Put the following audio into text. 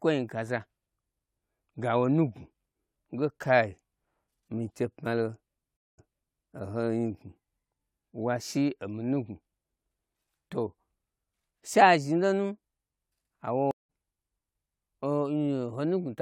kwo nyi gaza gawo nugnwu nge kai mi chei pmalo oho nyi gnwu washi omi nugnwo to sha zhni lonu hawo oho nugnwu